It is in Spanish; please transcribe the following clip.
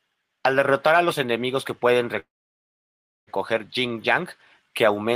Al derrotar a los enemigos que pueden recoger ying-yang que aumenta